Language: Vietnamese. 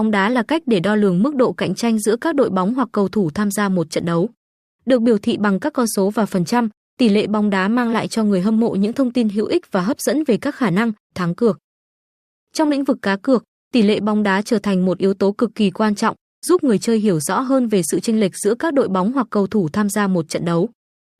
đá là cách để đo lường mức độ cạnh tranh giữa các đội bóng hoặc cầu thủ tham gia một trận đấu. Được biểu thị bằng các con số và phần trăm, tỷ lệ bóng đá mang lại cho người hâm mộ những thông tin hữu ích và hấp dẫn về các khả năng, thắng cược. Trong lĩnh vực cá cược, tỷ lệ bóng đá trở thành một yếu tố cực kỳ quan trọng, giúp người chơi hiểu rõ hơn về sự chênh lệch giữa các đội bóng hoặc cầu thủ tham gia một trận đấu.